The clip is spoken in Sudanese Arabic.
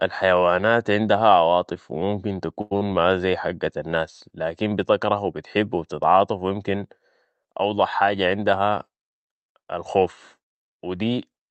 الحيوانات عندها عواطف ممكن تكون ما زي حقت الناس لكن بتكره و بتحب و بتتعاطف و امكن أوضح حاجة عندها الخوف و دي